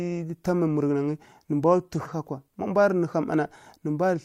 tamǝ murǝ ghǝnangǝ nǝ mbwa twi ha kwa ma mbwa twi ha mma mbwarǝ nǝ ha mma na nǝ mbwarǝ